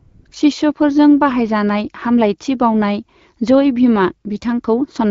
शिष्यफोरजों बाहायजानाय हामलायथि बाउनाय जय भीमआ बिथांखौ